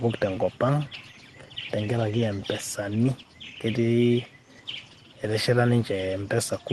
tenkop ang' tenkaraki e Mpesani, ketii etesheta ninje mpesa